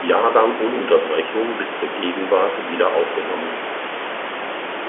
Jahrgang ohne Unterbrechung bis zur Gegenwart wiederaufgenommen.